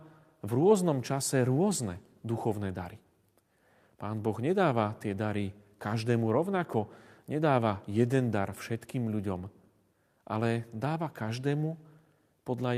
v rôznom čase rôzne duchovné dary. Pán Boh nedáva tie dary každému rovnako, nedáva jeden dar všetkým ľuďom, ale dáva každému podľa